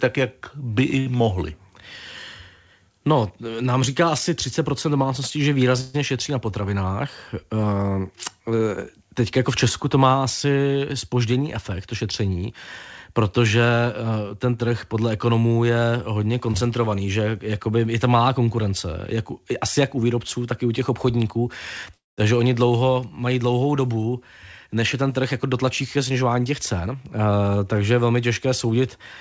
tak, jak by i mohli. No, nám říká asi 30% domácností, že výrazně šetří na potravinách. Eh, Teď jako v Česku to má asi spoždění efekt, to šetření, protože eh, ten trh podle ekonomů je hodně koncentrovaný, že jakoby je tam malá konkurence, jak, asi jak u výrobců, tak i u těch obchodníků, takže oni dlouho, mají dlouhou dobu, než je ten trh jako dotlačí ke snižování těch cen, eh, takže je velmi těžké soudit,